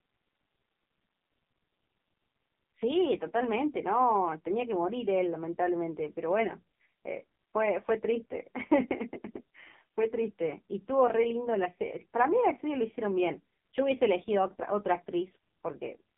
Sí, totalmente, no, tenía que morir él, lamentablemente, pero bueno, eh, fue, fue triste, fue triste, y estuvo re lindo la serie, para mí la serie lo hicieron bien, yo hubiese elegido otra, otra actriz, porque